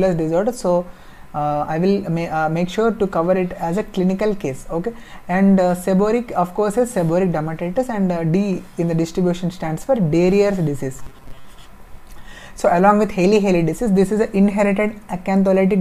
disorder. So uh, I will ma uh, make sure to cover it as a clinical case. Okay, and uh, seborrheic, of course, is seborrheic dermatitis, and uh, D in the distribution stands for Darier's disease. So along with Hailey-Hailey disease, this is an inherited acantholytic